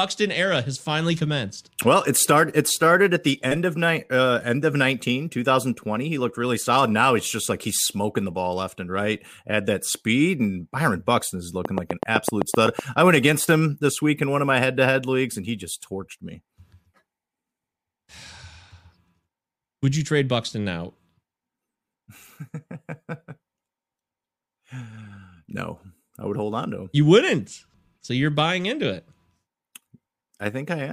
Buxton era has finally commenced. Well, it started. It started at the end of night, uh, end of nineteen, 2020. He looked really solid. Now it's just like he's smoking the ball left and right. Add that speed, and Byron Buxton is looking like an absolute stud. I went against him this week in one of my head to head leagues, and he just torched me. Would you trade Buxton now? no, I would hold on to him. You wouldn't. So you're buying into it. I think I